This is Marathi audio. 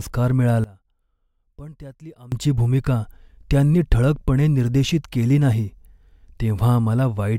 पुरस्कार मिळाला, पण त्यातली आमची भूमिका त्यांनी ठळकपणे निर्देशित केली नाही, तेव्हा आम्हाला वाईट